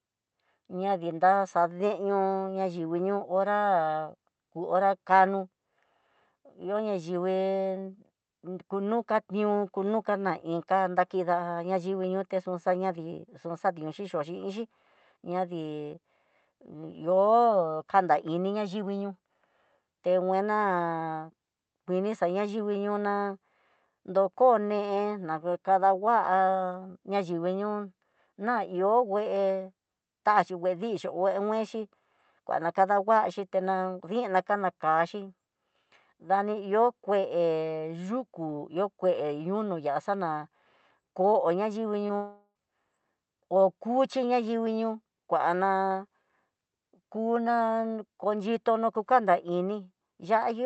ña ni ñaxa deñoo, nani yo'o hora, hora kano ihó ayivii kunuka ihó kunuka na inka n kida dakivi niuté xoxaña dii xoxadin xhixo iin xhí ña dii ihó kano, daini yivii ñoo tenguena kuini xa na yivii ihó na dokoné, na kadangua náyivii ñoo na ihó ngue taxi dixi no nguene ngua na kadanguaxhi te nan dii nakanakaxhi dani ihó kué yuku ihó kue yuno ya'á yaxana koo ñayivii ñoo hó kuchi naivii ñoo kyana kuná, konyitoró kukanda iní ya'á yo